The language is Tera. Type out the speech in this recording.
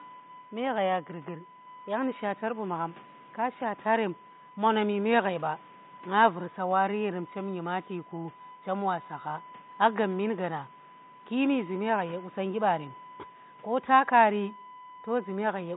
me ghaya gurgur, yang nu shatar bu magham ka shatarem monami me ghai ba, nga vur sewari yerem chem nyimatli ku, chem wa sagha a gammin gaana kimi zu me ghai ye meghai